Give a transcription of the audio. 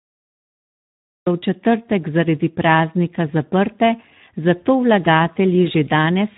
v četrtek zaradi praznika zaprte, zato vlagatelji že danes